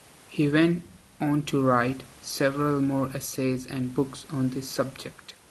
He went on to write several more essays and books on the subject.